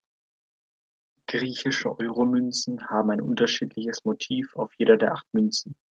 Griechische Euromünzen haben ein unterschiedliches Motiv auf jeder der acht Münzen.